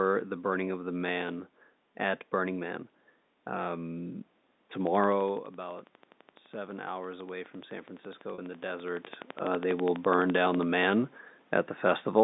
the burning of the man at Burning Man. Um, tomorrow, about seven hours away from San Francisco in the desert, uh, they will burn down the man at the festival.